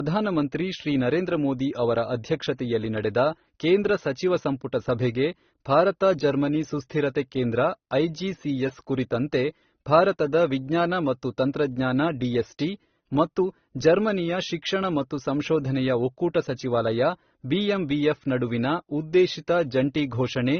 ಪ್ರಧಾನಮಂತ್ರಿ ಶ್ರೀ ನರೇಂದ್ರ ಮೋದಿ ಅವರ ಅಧ್ಯಕ್ಷತೆಯಲ್ಲಿ ನಡೆದ ಕೇಂದ್ರ ಸಚಿವ ಸಂಪುಟ ಸಭೆಗೆ, ಭಾರತ ಜರ್ಮನಿ ಸುಸ್ಥಿರತೆ ಕೇಂದ್ರ ಐಜಿಸಿಎಸ್ ಕುರಿತಂತೆ ಭಾರತದ ವಿಜ್ಞಾನ ಮತ್ತು ತಂತ್ರಜ್ಞಾನ ಡಿಎಸ್ಟಿ, ಮತ್ತು ಜರ್ಮನಿಯ ಶಿಕ್ಷಣ ಮತ್ತು ಸಂಶೋಧನೆಯ ಒಕ್ಕೂಟ ಸಚಿವಾಲಯ ಬಿಎಂಬಿಎಫ್ ನಡುವಿನ ಉದ್ದೇಶಿತ ಜಂಟಿ ಘೋಷಣೆ